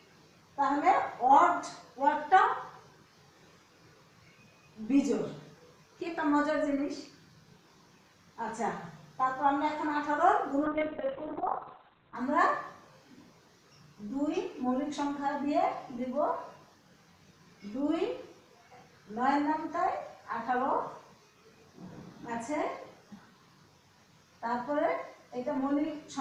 তাহলে অড ওয়ার্ডটা বিজোড় কি একটা মজার জিনিস আচ্ছা তারপর আমরা এখন আঠারোর গুণবেগ বের করব আমরা দুই মৌলিক সংখ্যা দিয়ে দিব দুই নয় নামটায় আঠারো আছে তারপরে এটা মৌলিক